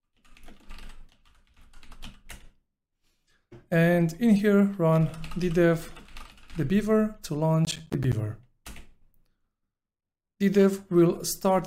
And in here, run ddev dbeaver to launch dbeaver. ddev will start